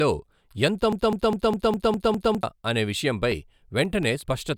ఎంతమంది అనే విషయంపై వెంటనే స్పష్టత